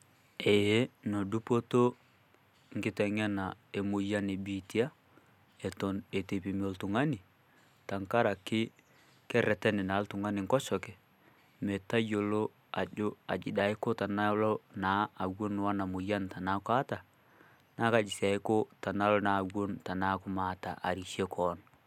Eeh no dupoto nkiteng'ena emoyia e biitia eton etepimi iltung'ani tang'araki kereteen naa ltung'ani nkosheke meetayielo ajo aji aiko tanaalo naa awuen ona moyian tanaa kaata, naa kaji si aiko tanaalo naa awuen tanaaku maata arishe koon.